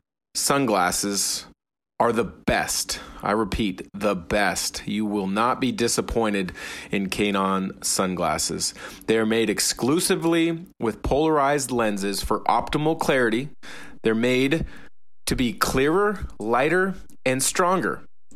sunglasses are the best. I repeat, the best. You will not be disappointed in Kaenon sunglasses. They are made exclusively with polarized lenses for optimal clarity. They're made to be clearer, lighter, and stronger.